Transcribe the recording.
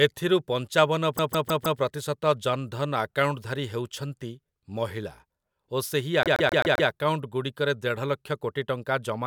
ଏଥିରୁ ପଞ୍ଚାବନ ପ୍ରତିଶତ ଜନ୍‌ଧନ୍‌ ଆକାଉଣ୍ଟଧାରୀ ହେଉଛନ୍ତି ମହିଳା ଓ ସେହି ଆକାଉଣ୍ଟଗୁଡ଼ିକରେ ଦେଢ଼ଲକ୍ଷ କୋଟି ଟଙ୍କା ଜମା